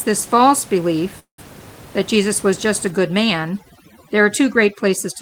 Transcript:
this false belief that Jesus was just a good man, there are two great places to look.